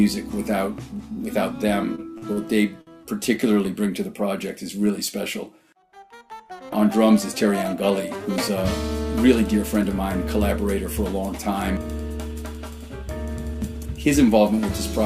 music without without them. What they particularly bring to the project is really special. On drums is Terreon Gully, who's a really dear friend of mine, collaborator for a long time. His involvement with this